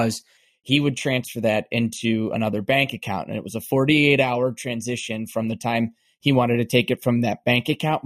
was, he would transfer that into another bank account. And it was a 48 hour transition from the time he wanted to take it from that bank account